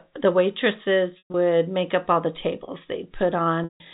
the waitresses would make up all the tables they'd put on